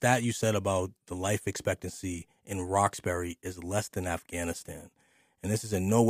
stat you said about the life expectancy in Roxbury is less than Afghanistan, and this is in no